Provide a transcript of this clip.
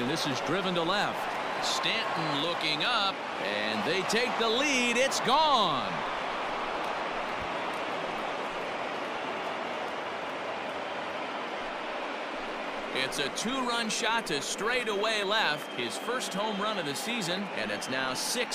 and this is driven to left. Stanton looking up, and they take the lead. It's gone. It's a two-run shot to straightaway left, his first home run of the season, and it's now 6